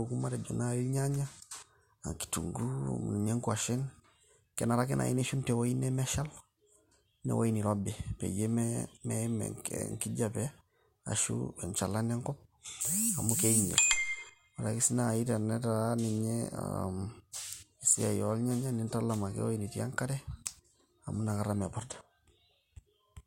eoku matejo naaji ilnyanya, kitunguyu ashu inkwashen kenera ake naai nishum tewueji nemeshal anaa ewueji nairobi peyie meim enkijape arashu enchalan enkop amu keinyal ore ke sii naji naa esiai olnyanya nintalam ewuei netii enkare amu mepurda.